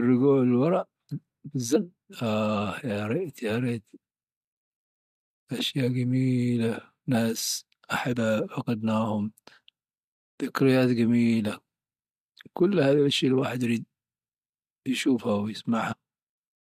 الرجوع للوراء بالزمن؟ آه يا ريت يا ريت أشياء جميلة، ناس أحباء فقدناهم، ذكريات جميلة. كل هذي أشيا الواحد يريد يشوفها ويسمعها